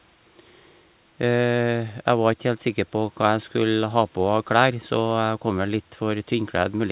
Jeg var ikke helt sikker på hva jeg skulle ha på av klær, så jeg kom vel litt for tynnkledd,